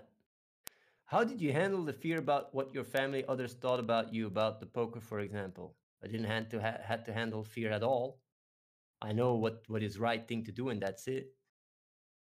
How did you handle the fear about what your family, others thought about you, about the poker, for example? I didn't have to ha had to handle fear at all. I know what what is right thing to do, and that's it.